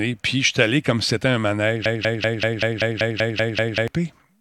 puis je suis allé comme si c'était un manège. trippé.